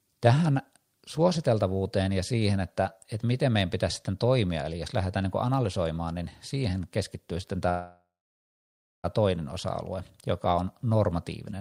Tähän suositeltavuuteen ja siihen, että, että miten meidän pitäisi sitten toimia, eli jos lähdetään niin analysoimaan, niin siihen keskittyy sitten tämä toinen osa-alue, joka on normatiivinen